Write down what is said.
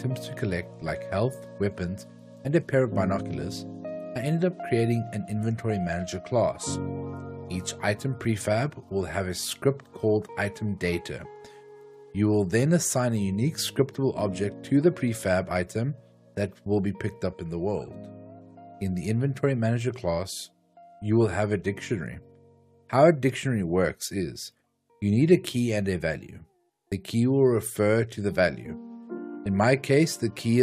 items to collect like health, weapons, and a pair of binoculars, I ended up creating an inventory manager class. Each item prefab will have a script called item data. You will then assign a unique scriptable object to the prefab item that will be picked up in the world. In the inventory manager class, you will have a dictionary. How a dictionary works is you need a key and a value. The key will refer to the value. In my case, the key